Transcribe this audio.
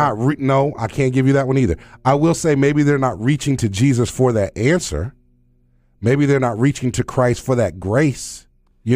not. Re- no, I can't give you that one either. I will say maybe they're not reaching to Jesus for that answer. Maybe they're not reaching to Christ for that grace. You